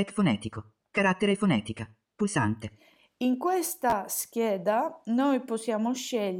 fonetico carattere fonetica pulsante in questa scheda noi possiamo scegliere